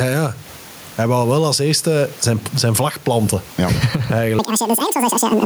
ja. Hij wou wel als eerste zijn, zijn vlag planten. Ja. eigenlijk. En als je, dat is eigenlijk zoals als je, als je een,